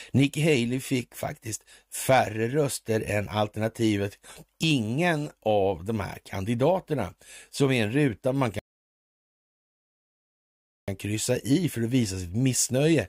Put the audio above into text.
Nikki Haley fick faktiskt färre röster än alternativet ingen av de här kandidaterna som är en ruta man kan kryssa i för att visa sitt missnöje